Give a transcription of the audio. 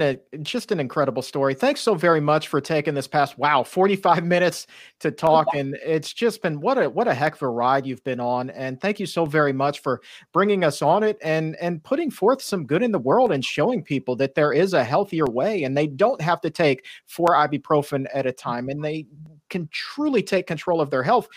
eh, just an incredible story. Thanks so very much for taking this past wow 45 minutes to talk and it's just been what a what a heck of a ride you've been on and thank you so very much for bringing us on it and and putting forth some good in the world and showing people that there is a healthier way and they don't have to take 4 ibuprofen at a time and they can truly take control of their health